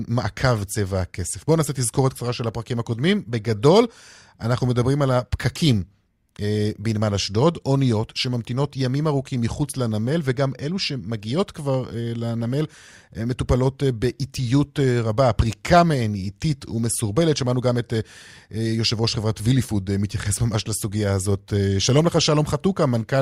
מעקב צבע הכסף. בואו נעשה תזכורת קצרה של הפרקים הקודמים. בגדול, אנחנו מדברים על הפקקים אה, בנמל אשדוד, אוניות שממתינות ימים ארוכים מחוץ לנמל, וגם אלו שמגיעות כבר אה, לנמל אה, מטופלות באיטיות רבה. הפריקה מהן היא איטית ומסורבלת. שמענו גם את יושב ראש חברת ויליפוד מתייחס ממש לסוגיה הזאת. שלום לך, שלום חתוקה, מנכ"ל